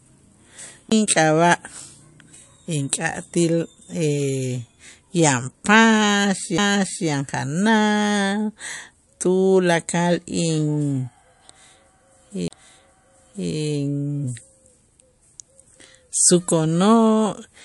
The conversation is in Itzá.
ink'ab'a' ink'atij yan pax, yan janal tulakal in- insukunoo'